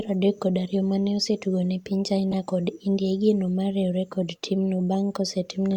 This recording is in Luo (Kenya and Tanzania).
adek kod ariyo, mane osetugo ne piny china kod India igeno mar riwre kod timno bang' kosetimne